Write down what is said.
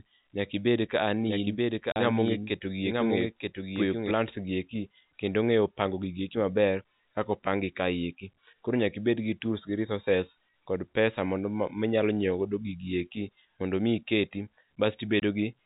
Nyaka ibed kaa kata niin ing'ama ong'eyo keto gigieke, tweyo plants kendo ong'eyo pango gigieki maber. Kaka opang gi kaeki. Koro nyaka ibed kod tools go resources kod pesa mondo minyalo nyiewo godo gigieki. Mondo mi iketi bas to gik ma itimo ibet gi